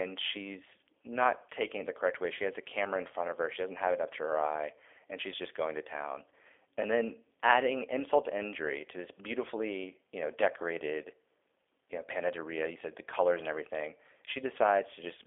and she's not taking it the correct way. She has a camera in front of her. She doesn't have it up to her eye, and she's just going to town. And then adding insult to injury to this beautifully, you know, decorated, you know, panaderia. You said the colors and everything. She decides to just